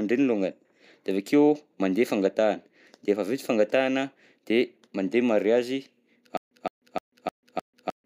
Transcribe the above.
aman-dreniny longany, de avy akeo mandeha fangatahana, rehefa vita i fangatahana de mandeha ny mariazy misoratra